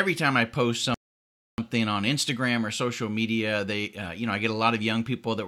every time I post something on Instagram or social media, they, uh, you know, I get a lot of young people that